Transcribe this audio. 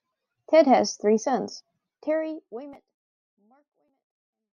Ted has three sons: Terry Ouimet, Mark Ouimet and